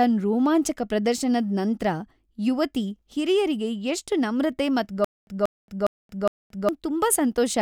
ತನ್ ರೋಮಾಂಚಕ ಪ್ರದರ್ಶನದ್ ನಂತ್ರ ಯುವತಿ ಹಿರಿಯರಿಗೆ ಎಷ್ಟ್ ನಮ್ರತೆ ಮತ್ ನಂಗ್ ತುಂಬಾ ಸಂತೋಷ